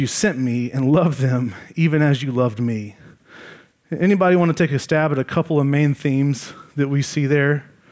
you sent me and loved them, even as you loved me. Anybody want to take a stab at a couple of main themes that we see there?